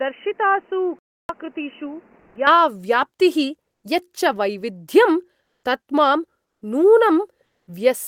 प्रदर्शितासु कलाकृतीषु या व्याप्तिः, यच्च वैविध्यं तत् मां नूनं